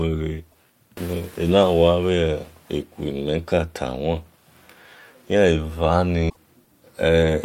emhen ena wa bhe ene gui ehn yan even